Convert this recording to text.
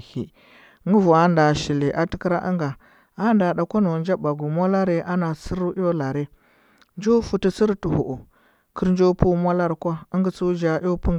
hɚ ngɚ vwa nda shili atɚkɚra ɚnga a nda ɗa kwa nau nja bwagu molare ana chira eo lare njo sɚu ti chir ti huu kel njo pɚu molarɚ kwa ɚngɚ tsuɚ nja ea peu